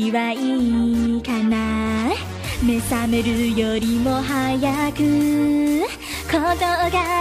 備はいいかな目覚めるよりも早く鼓動が